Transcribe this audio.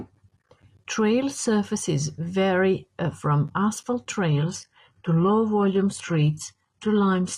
Trail surfaces vary from asphalt trails to low-volume streets to limestone